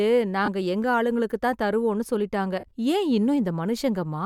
நாங்க எங்க ஆளுங்களுக்குதான் தருவோம்னு சொல்லிட்டாங்க என் இன்னும் இந்த மனுஷங்க